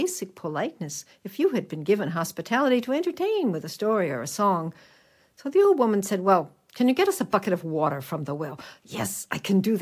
basic politeness if you had been given hospitality to entertain with a story or a song. So the old woman said, Well, can you get us a bucket of water from the well? Yes, I can do